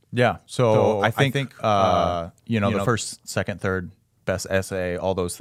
Yeah. So I think uh, you know the first, second, third, best essay, all those